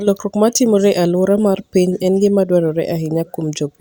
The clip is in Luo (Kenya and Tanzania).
Ng'eyo lokruok matimore e alwora mar piny en gima dwarore ahinya kuom